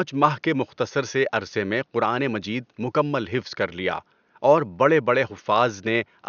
ماہ کے مختصر سے عرصہ میں قرآن مجید مکمل حفظ کر لیا اور بڑے بڑے حفاظ نے